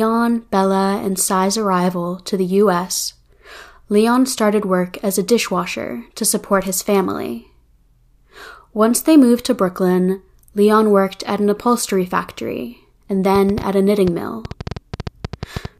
Leon, Bela, and Sy's arrival to the US, Leon started work as a dishwasher to support his family. Once they moved to Brooklyn, Leon worked at an upholstery factory and then at a knitting mill.